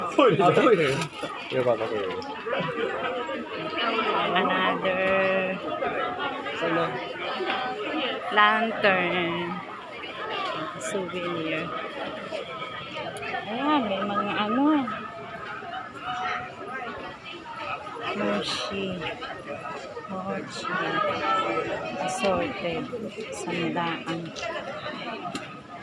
Tuloy. Tuloy. Yung baka lantern souvenir. Ayan, may mga ano. Mushi. Pochi, assorted, sandaan.